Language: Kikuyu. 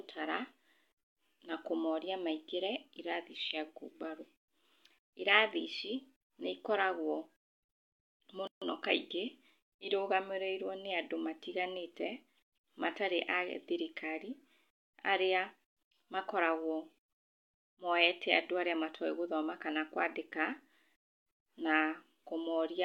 gũtara, na kũmoria maingĩre irathi cia ngumbarũ. Irathi ici nĩikoragwo mũno kaingĩ irũgamĩrĩirwo nĩ andũ matiganĩte matarĩ a gĩthirikari, arĩa makoragwo moete andũ arĩa matowĩ gũthoma kana kwandĩka na kũmoria